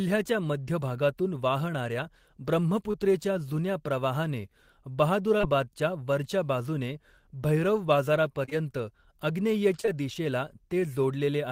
जिल्ह्याच्या मध्यभागातून वाहणाऱ्या ब्रह्मपुत्रेच्या जुन्या प्रवाहाने बहादुराबादच्या वरच्या बाजूने भैरव बाजारापर्यंत आग्नेयेच्या दिशेला ते जोडलेले